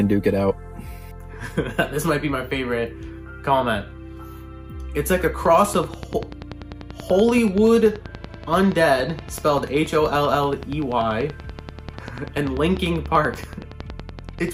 can duke it out. this might be my favorite comment. It's like a cross of Ho Hollywood Undead, spelled H-O-L-L-E-Y, and Linking Park. It's